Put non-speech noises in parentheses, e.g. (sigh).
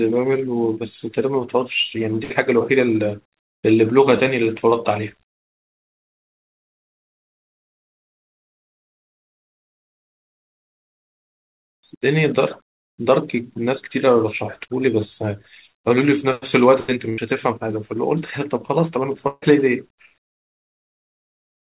البابل وبس تقريبا ما اتفرجتش يعني دي الحاجة الوحيدة اللي اللي بلغة تانية اللي اتفرجت عليها صدقني دارك دارك ناس كتير رشحتهولي بس آه، قالوا لي في نفس الوقت انت مش هتفهم حاجة فاللي قلت (laughs) طب خلاص طب انا اتفرج عليه ليه؟